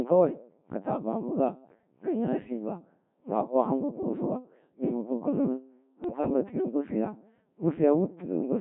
kwai ngɚ taa kobaa ngɚ hiiyà siiɓa nga koa ham ngɚ osɚbe mee ngɚ ko ko kɚnso nɚ, kɚ ngɚ kàà ngɚ tiri mbɚseyaa u yi tɚɚ ngɚsɚ